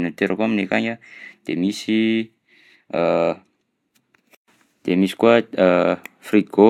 ordinatera koa aminay akagny a, de misy de misy koa frigo,